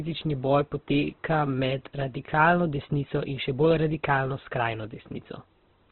politični boj poteka med radikalno desnico in še bolj radikalno skrajno desnico.